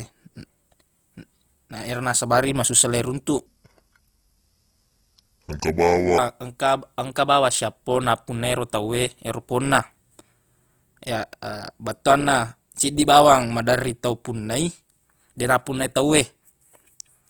ero nassabari masussa leiruntuq engka bawang ka- engka bawang siappong nappunai ero tawwe ero ponna ya- bettuanna seddi bawang maderri tau punnai deq nappunnai tawwe